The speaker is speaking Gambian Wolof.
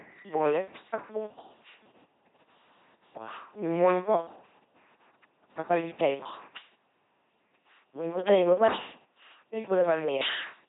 booleel ak mboq, waaw. Ñu mooñ ko ba pare ñu tay ko. Buñ ko tayee ba pare dañ ko defar ñeex